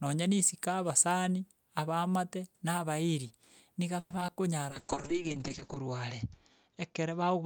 nonye na isiko abasani, abaamate, na abairi, niga bakonyara korora egento eke korwa are. Ekere